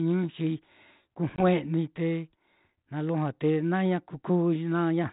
ɨ́ɨ́nñu xi kuu jue'nui, te na lujua te na kukuu na